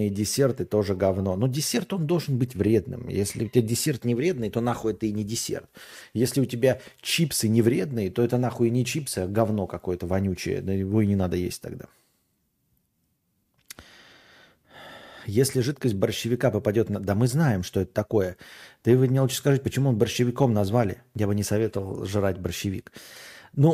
десерты тоже говно. Но десерт, он должен быть вредным. Если у тебя десерт не вредный, то нахуй это и не десерт. Если у тебя чипсы не вредные, то это нахуй и не чипсы, а говно какое-то вонючее. Да его и не надо есть тогда. Если жидкость борщевика попадет на... Да мы знаем, что это такое. Ты вы мне лучше скажи, почему он борщевиком назвали? Я бы не советовал жрать борщевик. Ну,